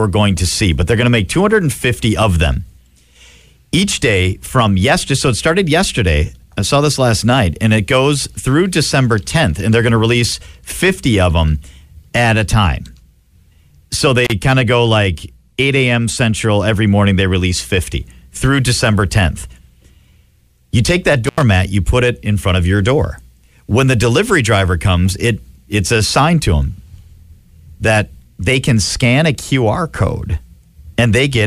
going to see, but they're going to make 250 of them each day from yesterday. So it started yesterday. I saw this last night, and it goes through December 10th, and they're going to release 50 of them at a time. So they kind of go like 8 a.m. Central every morning. They release 50 through December 10th. You take that doormat, you put it in front of your door. When the delivery driver comes, it it's a sign to them that they can scan a QR code and they get